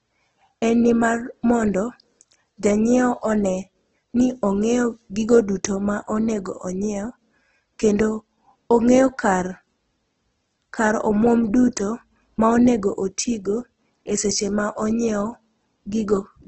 en nimar mondo janyiewo one ni ong'eyo gigo duto ma onego onyiew. Kendo ong'eyo kar kar omuom duto ma onego otigo e seche ma onyiewo